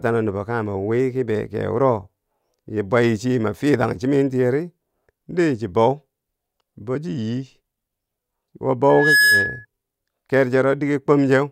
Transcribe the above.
tano nobo kanghe wiiki beke wuro bwai chi ma fitang chinen tiyeri, dii chi bou, bo chi yii wo bouki che ker chero dige. kwom cheu,